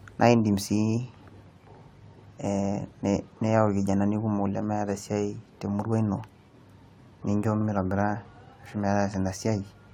naa idim sii niyau irkijanani lemeeta esiai temurua ino. nincho mitobira ashu metaasa ina siai.